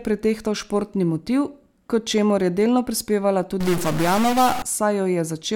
pretehtal športni motiv, k čemur je delno prispevala tudi Fabjanova, saj jo je začel